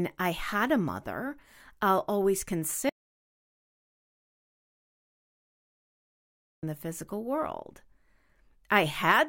I had a mother. I'll always consider in the physical world. I had